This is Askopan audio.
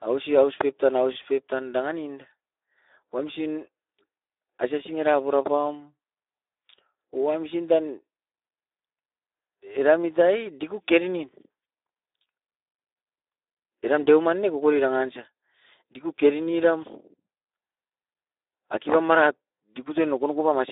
ausi, aus pep tan, aus pep tan danga nin. Wamsin aise ngera pura paum, o wamsin tan era muitai diku kerenin. Eram deuman ne kokore rangan isa, diku kerin iram akipa marat dikutun nokonoko pam,